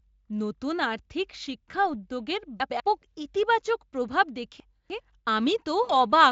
নতুন আর্থিক শিক্ষা উদ্যোগের ব্যাপক ইতিবাচক প্রভাব দেখে আমি তো অবাক!